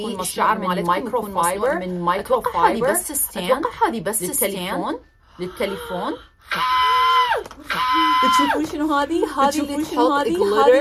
بيه الشعر مالتكم يكون مصنوع من مايكرو فايبر اتوقع هذه بس ستاند للتليفون تشوفون شنو هذه هذه